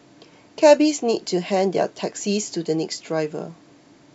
Cabbies need to hand their taxis to the next driver